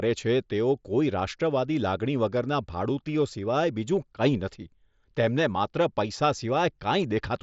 કરે છે તેઓ કોઈ રાષ્ટ્રવાદી લાગણી વગરના ભાડૂતીઓ સિવાય બીજું કંઈ નથી. તેમને માત્ર પૈસા સિવાય કાંઈ દેખાતું